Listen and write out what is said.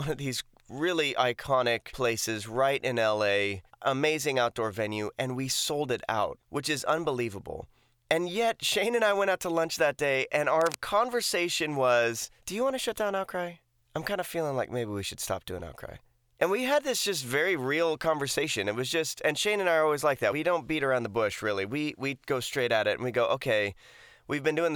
one of these really iconic places right in LA, amazing outdoor venue, and we sold it out, which is unbelievable. And yet, Shane and I went out to lunch that day, and our conversation was Do you want to shut down Outcry? I'm kind of feeling like maybe we should stop doing Outcry. And we had this just very real conversation. It was just, and Shane and I are always like that. We don't beat around the bush, really. We we go straight at it, and we go, okay, We've been doing the